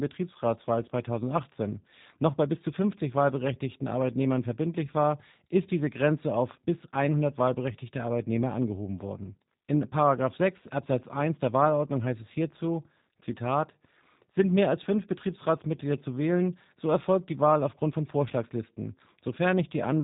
Betriebsratswahl 2018 noch bei bis zu 50 wahlberechtigten Arbeitnehmern verbindlich war, ist diese Grenze auf bis 100 wahlberechtigte Arbeitnehmer angehoben worden. In 6 Absatz 1 der Wahlordnung heißt es hierzu, Zitat, sind mehr als fünf Betriebsratsmitglieder zu wählen, so erfolgt die Wahl aufgrund von Vorschlagslisten, sofern nicht die